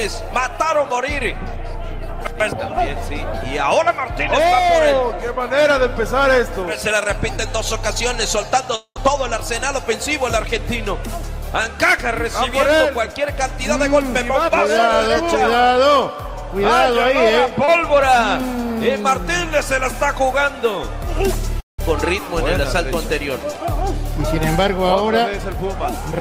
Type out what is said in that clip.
Matar o morir. Y ahora Martínez va por él. ¡Oh! ¡Qué manera de empezar esto! Se la repite en dos ocasiones, soltando todo el arsenal ofensivo al argentino. Ancaja recibiendo cualquier cantidad de mm, golpes. Eh, cuidado, cuidado, cuidado ahí, eh. pólvora. Y mm. eh, Martínez se la está jugando. Con ritmo en el asalto anterior sin embargo ahora